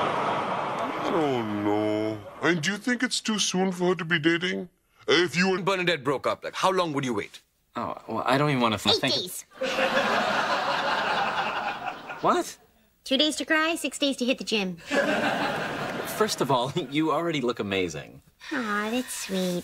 I don't know. And do you think it's too soon for her to be dating? If you and Bernadette broke up, like, how long would you wait? Oh, well, I don't even want to Eight think. Eight days. What? Two days to cry, six days to hit the gym. First of all, you already look amazing. Aw, that's sweet.